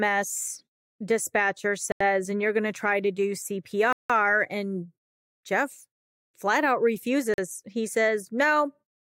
EMS dispatcher says, and you're going to try to do CPR. And Jeff flat out refuses. He says, no,